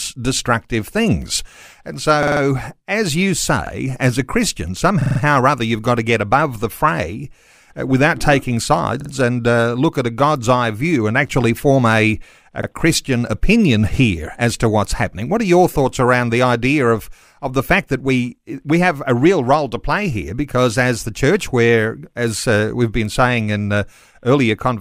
destructive things. And so, as you say, as a Christian, somehow or other you've got to get above the fray uh, without taking sides and uh, look at a God's eye view and actually form a, a Christian opinion here as to what's happening. What are your thoughts around the idea of, of the fact that we we have a real role to play here? Because as the church, where as uh, we've been saying in uh, earlier